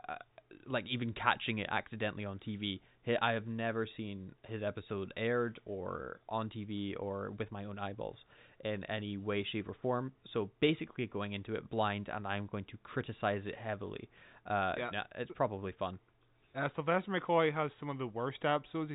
like even catching it accidentally on TV. I have never seen his episode aired or on TV or with my own eyeballs in any way, shape, or form. So basically, going into it blind, and I'm going to criticize it heavily. Uh, yeah. it's probably fun. Uh, Sylvester McCoy has some of the worst episodes,